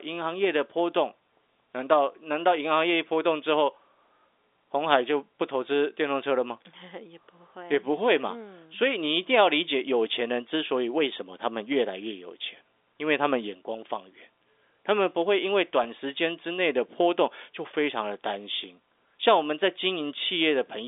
银行业的波动，难道难道银行业一波动之后，红海就不投资电动车了吗？也不会，也不会嘛。所以你一定要理解，有钱人之所以为什么他们越来越有钱，因为他们眼光放远，他们不会因为短时间之内的波动就非常的担心。像我们在经营企业的朋